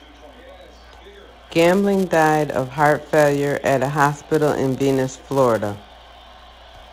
Gambling died of heart failure at a hospital in Venice, Florida.